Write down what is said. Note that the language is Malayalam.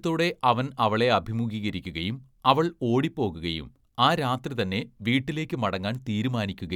അവൻ അവളെ അഭിമുഖീകരിക്കുകയും അവൾ ഓടിപ്പോകുകയും ആ രാത്രി തന്നെ വീട്ടിലേക്ക് മടങ്ങാൻ തീരുമാനിക്കുകയും